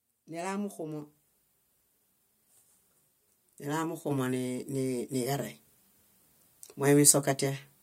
nilamuxumo, nilamuxumo niġareŋ. Moimisokatia,